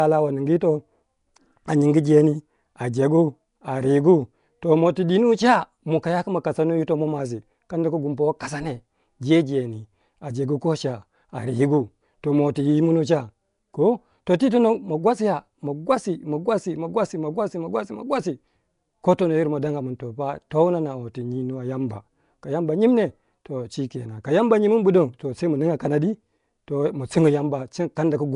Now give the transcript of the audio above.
balala wo ningyi, anyingu jeni a jegu a rigu to ti dino cha mo yaku ma kasano mwasi? kadda ku gumpa wo kasani jejeni, ajegu kocha a rigu, to mo tu yir muno cha, twi tono ma gwasi ma gwasi ma gwasi ma gwasi ma gwasi ma gwasi ko tono yiri towuna na ma danga ti nyi nu wa yir Yamba, ka Yamba nyim ne to shikenan ka Yamba nyimimbu ne don toh sai ma ninga kanadi ma sengo Yamba cika yadda ku